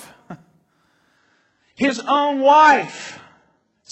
His own wife